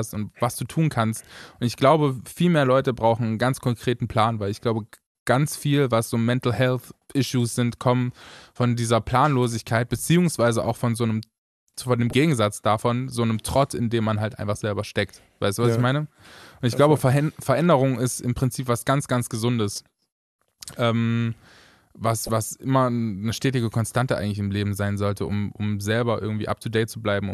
hast und was du tun kannst. Und ich glaube, viel mehr Leute brauchen einen ganz konkreten Plan, weil ich glaube, ganz viel, was so Mental Health Issues sind, kommen von dieser Planlosigkeit beziehungsweise auch von so einem von dem Gegensatz davon, so einem Trott, in dem man halt einfach selber steckt. Weißt du, was ja. ich meine? Und ich also. glaube, Ver Veränderung ist im Prinzip was ganz, ganz Gesundes. Ähm, was, was immer eine stetige Konstante eigentlich im Leben sein sollte, um, um selber irgendwie up to date zu bleiben,